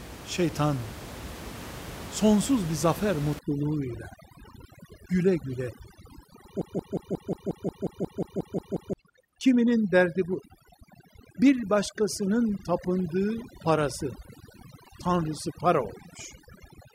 şeytan sonsuz bir zafer mutluluğuyla güle güle Kiminin derdi bu. Bir başkasının tapındığı parası, tanrısı para olmuş.